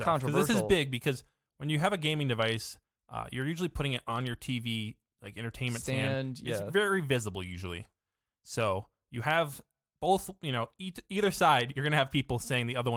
is controversial. This is big because when you have a gaming device, uh, you're usually putting it on your TV, like entertainment stand. stand. Yeah. It's very visible usually. So you have both, you know, e- either side, you're gonna have people saying the other